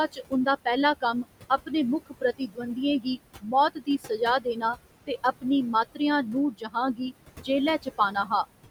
च उं'दा पैह्‌‌ला कम्म अपने मुक्ख प्रतिद्वंद्वियें गी मौत दी सजा देना ते अपनी मात्तरेआं नूरजहां गी जेलै च पाना हा।